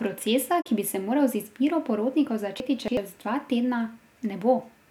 procesa, ki bi se moral z izbiro porotnikov začeti čez dva tedna, ne bo.